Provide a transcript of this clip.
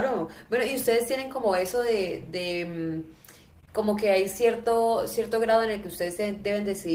raro. Bueno, ¿y ustedes tienen como eso de, de, mm, como que hay cierto, cierto grado en el que ustedes de- deben decidir